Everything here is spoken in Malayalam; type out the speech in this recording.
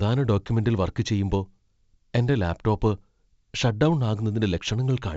പ്രധാന ഡോക്യുമെന്റിൽ വർക്ക് ചെയ്യുമ്പോ, എന്റെ ലാപ്ടോപ് ഷട്ട് ഡൗൺ ആകുന്നതിന്റെ ലക്ഷണങ്ങൾ